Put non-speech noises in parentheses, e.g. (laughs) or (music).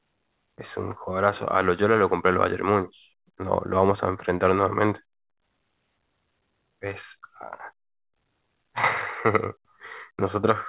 es un jugadorazo. A Loyola lo compré el Bayern Múnich. No, lo vamos a enfrentar nuevamente. Es (laughs) nosotros,